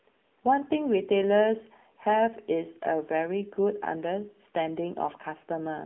one thing retailers have is a very good understanding of customer